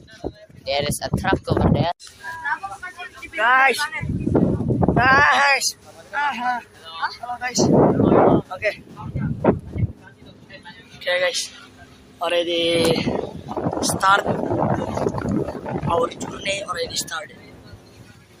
There is a truck over there. Guys! Guys! Uh -huh. Hello guys. Okay. Okay guys. Already start our journey already started.